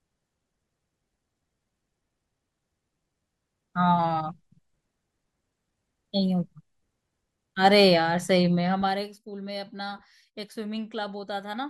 हाँ नहीं होता। अरे यार सही में हमारे स्कूल में अपना एक स्विमिंग क्लब होता था ना